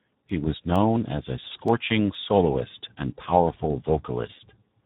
He was known as a scorching soloist and powerful vocalist.